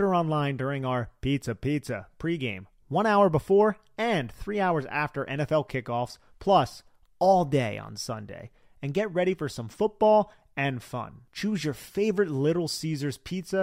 online during our Pizza Pizza pregame, one hour before and three hours after NFL kickoffs, plus all day on Sunday. And get ready for some football and fun. Choose your favorite Little Caesars pizza